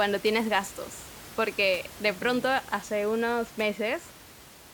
cuando tienes gastos, porque de pronto hace unos meses,